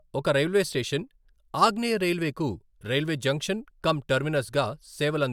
ఒక railway station ఆగ్నేయ రైల్వేకు రైల్వే జంక్షన్ కమ్ టెర్మినస్గా